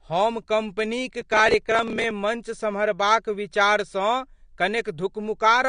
हम कंपनीक कार्यक्रममे मंच सम्हारबाक विचारसँ कनेक धुकमुका